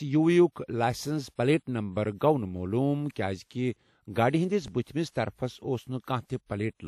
U V یُک licence plate number گوو نہٕ معلوٗم کیٛازِکہِ گاڑِ ہِنٛدِس بٕتِھمِس طرفس اوس نہٕ کانٛہہ تہِ پلیٹ